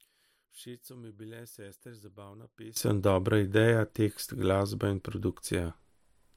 Všeč so mi bile Sestre, zabavna pesem, dobra ideja, tekst, glasba in produkcija.